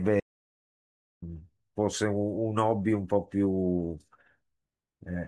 mh, forse un, un hobby un po' più